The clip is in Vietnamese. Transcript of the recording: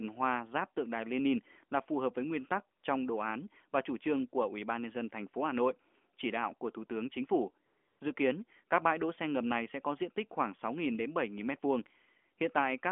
hoa giáp tượng đài Lenin là phù hợp với nguyên tắc trong đồ án và chủ trương của Ủy ban nhân dân thành phố Hà Nội, chỉ đạo của Thủ tướng Chính phủ Dự kiến, các bãi đỗ xe ngầm này sẽ có diện tích khoảng 6.000 đến 7.000 m2. Hiện tại, các